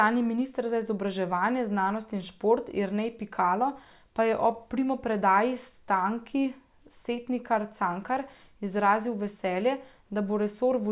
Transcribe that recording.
minister za izobraževanje, znanost in šport Jernej Pikalo pa je ob primopredaji Stanki Setnikar Cankar izrazil veselje, da bo resor